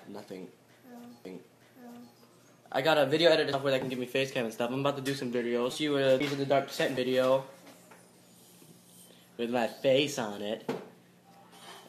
Nothing. Oh. I got a video editor software that can give me face cam and stuff. I'm about to do some videos. you an Amnesia the Dark Descent video with my face on it.